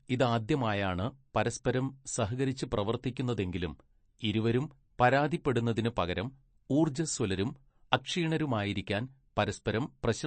ഇതാദ്യമായാണ് പരസ്പരം സഹകരിച്ച് പ്രവർത്തിക്കുന്നതെങ്കിലും ഇരുവരും പരാതിപ്പെടുന്നതിന് പകരം ഊർജ്ജസ്വലരും അക്ഷീണരുമായിരിക്കാൻ പരസ്പരം